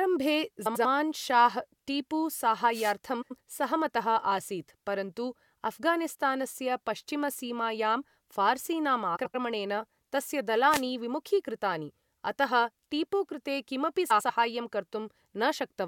प्रारम्भे ज़मान् शाह्, टीपु सहायार्थं सहमतः आसीत्, परन्तु अऴ्घानिस्तानस्य पश्चिमसीमायां फार्सीनां आक्रमणेन तस्य दलानि विमुखीकृतानि, अतः टीपु कृते किमपि साहाय्यं कर्तुं न शक्तवान्।